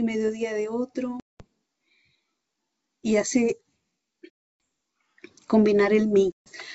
mediodía de otro. Y así, combinar el mix.